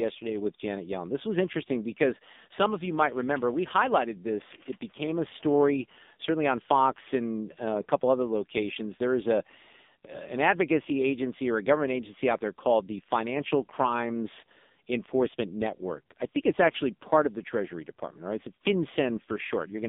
yesterday with Janet Yellen. This was interesting because some of you might remember we highlighted this. It became a story, certainly on Fox and uh, a couple other locations. There is a uh, an advocacy agency or a government agency out there called the Financial Crimes Enforcement Network. I think it's actually part of the Treasury Department, or is it FinCEN for short. You're going